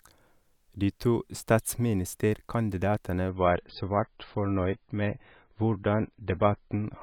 De to statsministerkandidatene var svært fornøyd med hvordan debatten